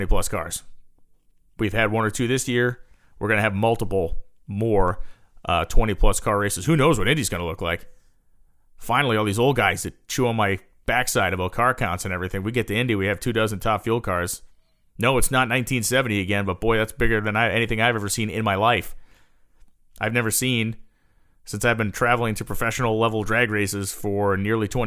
plus cars. We've had one or two this year. We're going to have multiple more uh, 20 plus car races. Who knows what Indy's going to look like? Finally, all these old guys that chew on my backside about car counts and everything. We get to Indy, we have two dozen top fuel cars. No, it's not 1970 again, but boy, that's bigger than I, anything I've ever seen in my life. I've never seen, since I've been traveling to professional level drag races for nearly 20